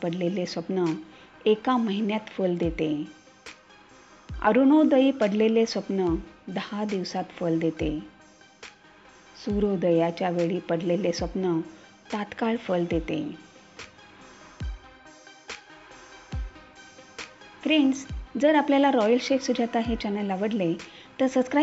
पडलेले स्वप्न एका महिन्यात फल देते अरुणोदयी पडलेले स्वप्न दहा दिवसात फल देते सूर्योदयाच्या वेळी पडलेले स्वप्न तात्काळ फल देते फ्रेंड्स जर आपल्याला रॉयल शेफ सुजाता हे चॅनल आवडले तर सबस्क्राईब